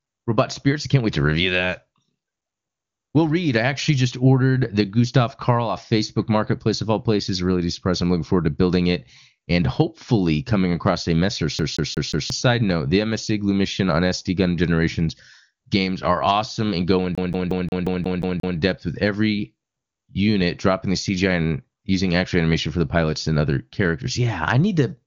Robot Spirits? I can't wait to review that. we Will read. I actually just ordered the Gustav Karl off Facebook Marketplace of all places. Really surprised. I'm looking forward to building it and hopefully coming across a messer soon. Side note, the MS mission on SD Gun Generations – games are awesome and go in depth with every unit, dropping the CGI and using actual animation for the pilots and other characters. Yeah, I need to